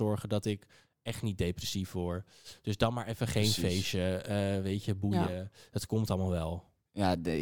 zorgen dat ik echt niet depressief word. Dus dan maar even geen feestje, eh, weet je, boeien. Het komt allemaal wel. Ja, de,